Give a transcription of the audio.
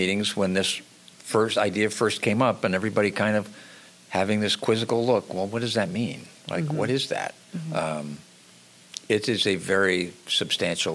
meetings when this first idea first came up and everybody kind of having this quizzical look. Well, what does that mean? Like, mm-hmm. what is that? Mm-hmm. Um, it is a very substantial